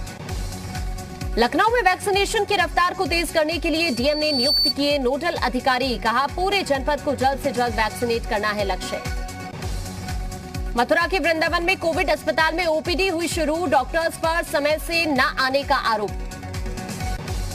लखनऊ में वैक्सीनेशन की रफ्तार को तेज करने के लिए डीएम ने नियुक्त किए नोडल अधिकारी कहा पूरे जनपद को जल्द से जल्द वैक्सीनेट करना है लक्ष्य मथुरा के वृंदावन में कोविड अस्पताल में ओपीडी हुई शुरू डॉक्टर्स पर समय से न आने का आरोप